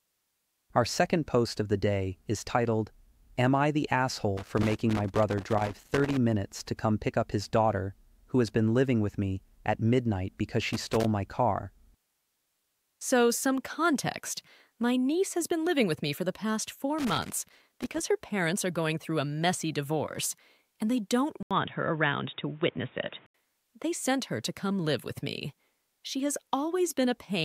Our second post of the day is titled, Am I the Asshole for Making My Brother Drive 30 Minutes to Come Pick Up His Daughter, Who Has Been Living with Me, at Midnight Because She Stole My Car? So, some context. My niece has been living with me for the past four months because her parents are going through a messy divorce, and they don't want her around to witness it. They sent her to come live with me. She has always been a pain